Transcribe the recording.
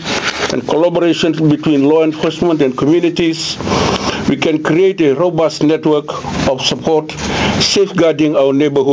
and collaboration between law enforcement and communities, we can create a robust network of support, safeguarding our neighborhoods